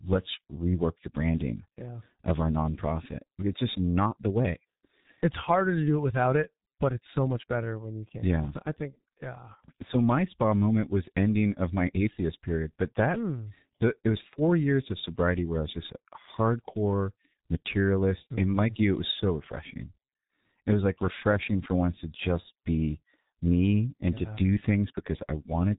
let's rework the branding yeah. of our nonprofit. It's just not the way. It's harder to do it without it, but it's so much better when you can. Yeah. It's, I think yeah. So my spa moment was ending of my atheist period, but that mm. the it was four years of sobriety where I was just hardcore materialist, mm. and mm-hmm. like you, it was so refreshing. It was like refreshing for once to just be me and yeah. to do things because I wanted